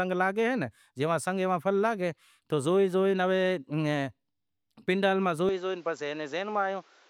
اگے ایم نتھو پچھلاں زنماں